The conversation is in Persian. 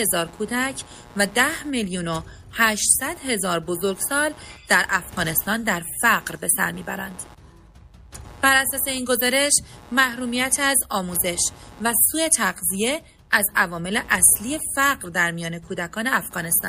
هزار کودک و 10 میلیون و 800 هزار بزرگسال در افغانستان در فقر به سر میبرند. بر اساس این گزارش محرومیت از آموزش و سوء تغذیه از عوامل اصلی فقر در میان کودکان افغانستان